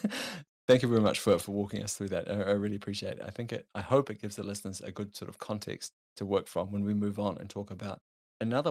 Thank you very much for, for walking us through that. I, I really appreciate it. I think it, I hope it gives the listeners a good sort of context to work from when we move on and talk about another